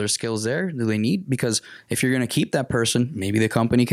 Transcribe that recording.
there skills there? Do they need? Because if you're going to keep that person, maybe the company can